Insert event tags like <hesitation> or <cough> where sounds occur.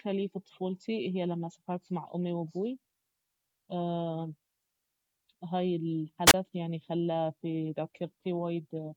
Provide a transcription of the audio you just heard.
لي في طفولتي اهي لما سافرت مع امي وابوي <hesitation> هاي الحدث يعني خلى في ذاكرتي وايد